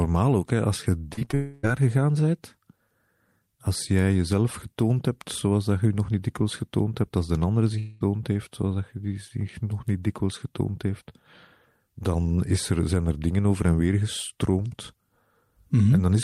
normaal ook, hè? als je diep elkaar gegaan bent. Als jij jezelf getoond hebt zoals dat je, nog niet dikwijls getoond hebt, als de andere zich getoond heeft zoals dat je die zich nog niet dikwijls getoond heeft, dan is er, zijn er dingen over en weer gestroomd. Mhm. En dan is